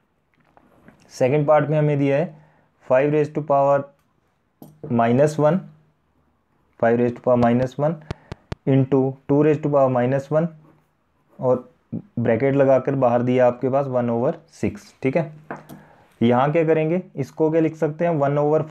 second part में हमें दिया है five raise to power minus one five raise to power minus one into two raise to power minus one और bracket लगाकर बाहर दिया आपके पास वन ओवर सिक्स ठीक है यहाँ क्या करेंगे इसको क्या लिख सकते हैं वन ओवर